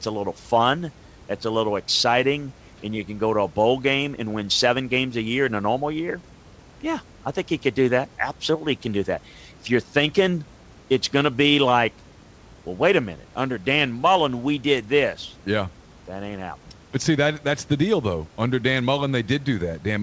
a little fun, that's a little exciting, and you can go to a bowl game and win seven games a year in a normal year, yeah, I think he could do that. Absolutely can do that. If you're thinking it's going to be like, well, wait a minute, under Dan Mullen we did this. Yeah, that ain't happening. But see that that's the deal though. Under Dan Mullen, they did do that. Dan